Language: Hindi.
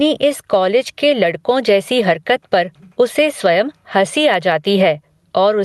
इस कॉलेज के लडक़ों जैसी हरकत पर, उसे स्वयं, हसी आ जाती है, और